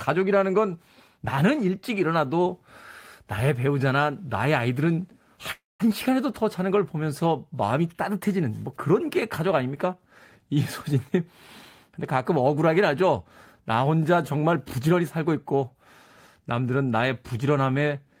가족이라는 건 나는 일찍 일어나도 나의 배우자나 나의 아이들은 한 시간에도 더 자는 걸 보면서 마음이 따뜻해지는 뭐 그런 게 가족 아닙니까? 이소진님. 근데 가끔 억울하긴 하죠. 나 혼자 정말 부지런히 살고 있고 남들은 나의 부지런함에